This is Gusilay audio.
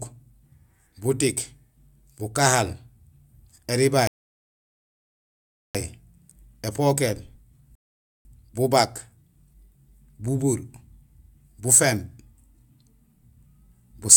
butik, bukahal, éribay, épokéél, bubak, bubuur, bufééb,